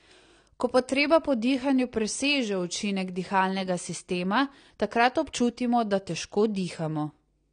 Ko potreba po dihanju preseže učinek dihalnega sistema, takrat občutimo, da težko dihamo.